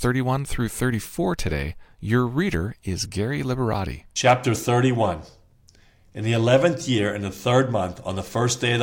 31 through 34 today. Your reader is Gary Liberati. Chapter 31. In the eleventh year, in the third month, on the first day of the